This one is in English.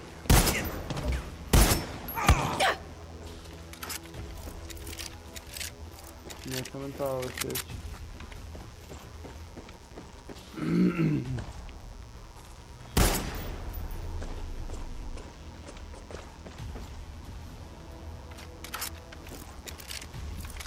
Yeah, come and follow us, bitch.